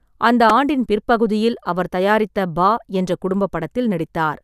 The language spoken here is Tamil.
அந்த ஆண்டின் பிற்பகுதியில் அவர் தயாரித்த பா என்ற குடும்ப படத்தில் நடித்தார்.